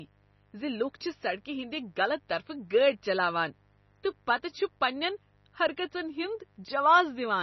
ز لوٗکھ چھ سڑکہ ہنٛد غلط طرفہٕ گٲڑۍ چلاوان تہٕ پتہٕ چھ پنٛنٮ۪ن حرکژن ہنٛد جواز دِوان۔